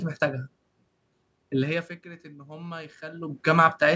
محتاجها اللي هي فكرة إن هم يخلوا الجامعة